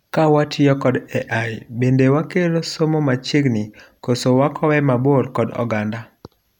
Ka watiyo kod AI, bende wakelo somo machiegni koso wakowe mabor kod oganda